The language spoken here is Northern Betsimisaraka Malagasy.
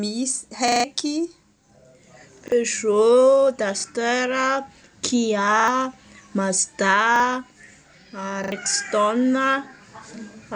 misy haiky: Peugeot, duster, kia, mazda, rexton, aah